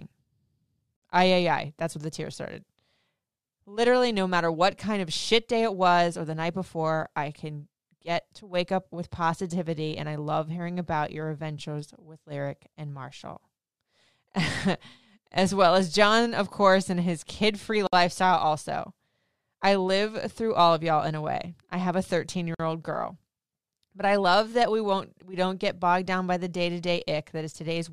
I, ay, ay. That's where the tears started. Literally, no matter what kind of shit day it was or the night before, I can get to wake up with positivity. And I love hearing about your adventures with Lyric and Marshall. as well as John, of course, and his kid free lifestyle, also. I live through all of y'all in a way. I have a 13 year old girl. But I love that we won't we don't get bogged down by the day-to-day ick that is today's